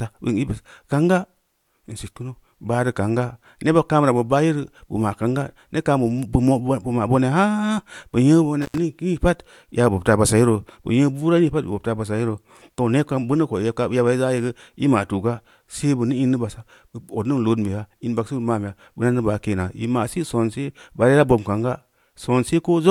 bam i baa ka’an gaꞌa an sitkuna’u ba’a ra la an ga’a ne ba’a kamara’a bób b’a yerii ‘o’ maa ka’an ga’a neb ka’an ba ba mo’o ba mo’o ba ma’a boəu’ne nhaaa ban nye’ bouné nii-nii pa’at ya’a bob ta’a ba’asa’a yeru’u nyé bu’urna nii pa’at bob ta’a ba’asa yeru toh neb ka’am bə nəʊ ko’o yeba ga aye’ gə i’ ma’a tu’u ga’a sé bən an-an, ba’asa ot niŋ loushu be ya’a an vaksa ma’an beya’a bə bə no ga ‘a’ ba’a soo sonse ba’a ra idaa bób ka’an ga’a spnsé ko’o